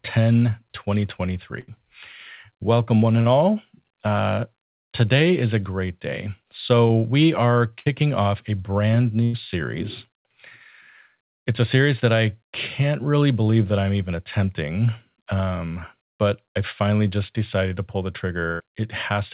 10, 2023. Welcome, one and all. Uh, today is a great day. So, we are kicking off a brand new series. It's a series that I can't really believe that I'm even attempting. Um, but I finally just decided to pull the trigger. It has to